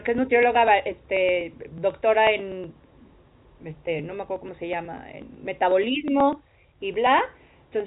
que es nutrióloga, va- este, doctora en, este, no me acuerdo cómo se llama, en metabolismo y bla,